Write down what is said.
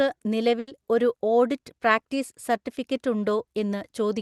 നിലവിൽ ഒരു audit practice certificate ഉണ്ടോ എന്ന്